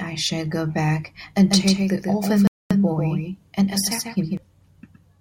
I shall go back and take the orphan boy and accept him.